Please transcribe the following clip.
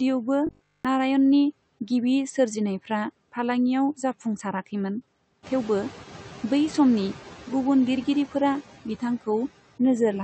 जदिउबो नारायणनि गिबि सोरजिनायफ्रा फालाङियाव जाफुंसाराखैमोन, थेवबो बै समनि गुबुन लिरगिरिफोरा बिथांखौ नोजोर